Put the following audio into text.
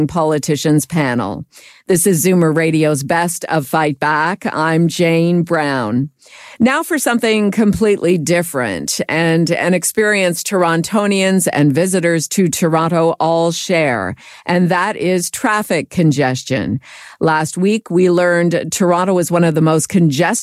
Politicians panel. This is Zoomer Radio's Best of Fight Back. I'm Jane Brown. Now for something completely different and an experience Torontonians and visitors to Toronto all share, and that is traffic congestion. Last week, we learned Toronto is one of the most congested